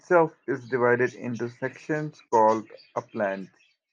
itself is divided in sections called uplands.